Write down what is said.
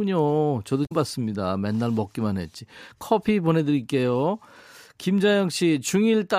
피는군요. 저도 봤습니다. 맨날 먹기만 했지. 커피 보내드릴게요. 김자영 씨, 중1